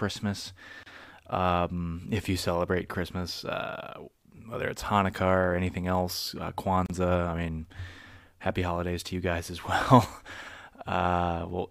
Christmas. Um, if you celebrate Christmas, uh, whether it's Hanukkah or anything else, uh, Kwanzaa, I mean, happy holidays to you guys as well. Uh, well,